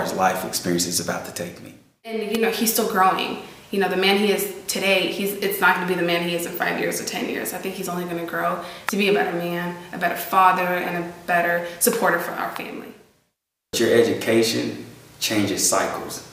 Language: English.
as life experience is about to take me. And, you know, he's still growing you know the man he is today he's it's not going to be the man he is in five years or ten years i think he's only going to grow to be a better man a better father and a better supporter for our family your education changes cycles.